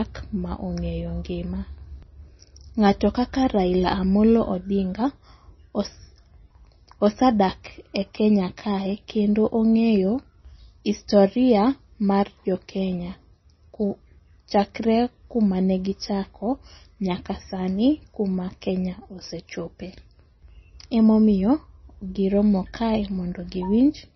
ma ong'eyo ngima. Ng'ato kaka Raila Amollo Odinga osedak e Kenya kae kendo ong'eyo historia mar jokenya chakre kuma ne gichako nyaka sani kuma Kenya osechope. Emomiyo giromo kae mondo giwinj